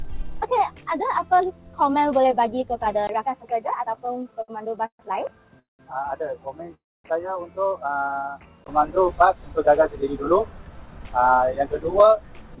Okay, ada apa komen boleh bagi kepada rakan sekerja ataupun pemandu bas lain? Uh, ada, komen saya untuk uh, pemandu bas untuk jaga sendiri dulu uh, Yang kedua,